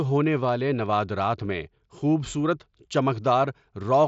ہونے والے نوادرات میں خوبصورت چمکدار